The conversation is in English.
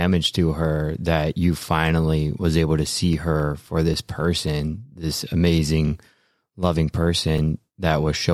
damage to her that you finally was able to see her for this person this amazing loving person that was